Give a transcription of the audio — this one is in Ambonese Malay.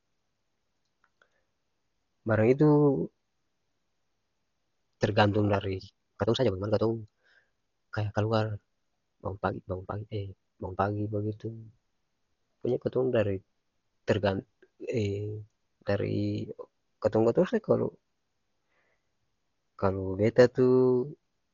barang itu tergantung dari katong saja bagemana katong kaya kaluar bangong pagi bangong pagi bangong pagi bagitu ko nya katong dari tergan dari katong-katong sa kalo kalo beta tu.